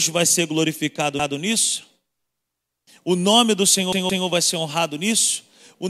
vai ser glorificado nisso, o nome do Senhor vai ser honrado nisso, o